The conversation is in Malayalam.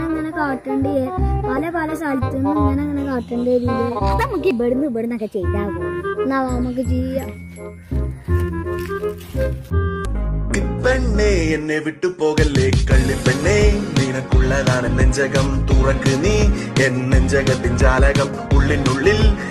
ഇങ്ങനെ കാട്ടേണ്ടി പല പല സ്ഥലത്തു നിന്ന് ഇങ്ങനെ ഇങ്ങനെ കാട്ടേണ്ടി നമുക്ക് ഇവിടുന്ന് ഇവിടുന്നൊക്കെ ചെയ്താകും എന്നാ നമുക്ക് ചെയ്യാം കള്ളിപ്പെണ്ണേ എന്നെ വിട്ടു പോകല്ലേ കള്ളിപ്പെണ്ണേ നിനക്കുള്ളതാണ് നെഞ്ചകം തുറക്ക് നീ എൻ നെഞ്ചകത്തിൻ ചാലകം ഉള്ളിനുള്ളിൽ